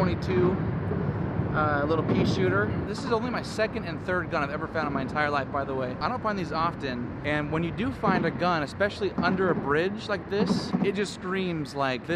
22 uh, little pea shooter. This is only my second and third gun I've ever found in my entire life, by the way. I don't find these often, and when you do find a gun, especially under a bridge like this, it just screams like this